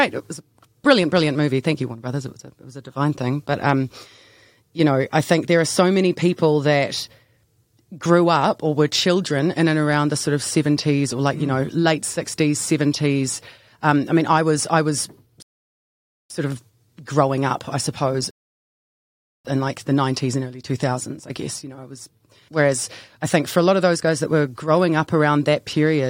great, it was a brilliant, brilliant movie. Thank you, Warner Brothers. It was a, it was a divine thing. But um, you know, I think there are so many people that grew up or were children in and around the sort of 70s or like you mm. know late 60s 70s um, i mean i was i was sort of growing up i suppose in like the 90s and early 2000s i guess you know i was Whereas I think for a lot of those guys that were growing up around that period